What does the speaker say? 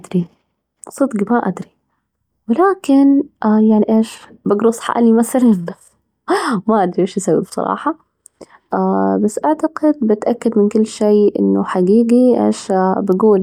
أدري، صدق ما أدري ولكن يعني إيش؟ بجرص حالي مثلاً <>ما أدري وش أسوي بصراحة، بس أعتقد بتأكد من كل شي إنه حجيجي إيش؟ بجول